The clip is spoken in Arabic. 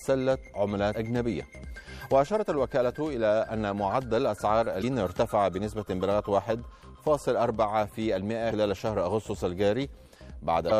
وسلة عملات أجنبية وأشارت الوكالة إلى أن معدل أسعار ارتفع بنسبة بلغت 1.4 في المئة خلال شهر أغسطس الجاري بعد